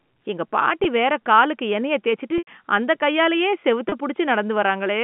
எங்க பாட்டி வேற காலுக்கு எண்ணெய தேச்சிட்டு அந்த கையாலையே செவுத்த புடிச்சு நடந்து வராங்களே.